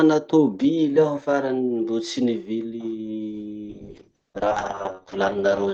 mana tobily aho farany mbo tsy nivily raha volaninareo